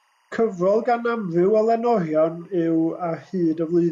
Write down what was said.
Cyfrol gan amryw o lenorion yw Ar hyd y Flwyddyn.